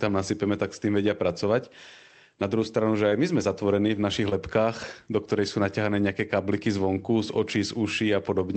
tam nasypeme, tak s tým vedia pracovať. Na druhú stranu, že aj my sme zatvorení v našich lepkách, do ktorej sú naťahané nejaké kabliky zvonku, z očí, z uší a podobne.